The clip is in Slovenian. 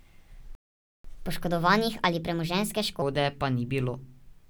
Poškodovanih ali premoženjske škode pa ni bilo.